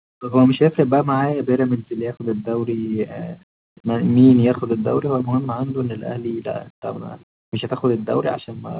هو مش هيفرق بقى معاه بيراميدز اللي ياخد الدوري ما- مين ياخد الدوري هو المهم عنده ان الاهلي لا انت ما- مش هتاخد الدوري عشان ما,